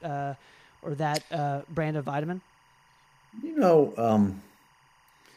uh, or that uh, brand of vitamin? You know, um,